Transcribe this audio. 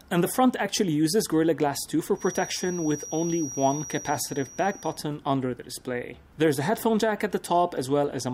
And the front actually uses Gorilla Glass 2 for protection with only one capacitive back button under the display. There's a headphone jack at the top as well as a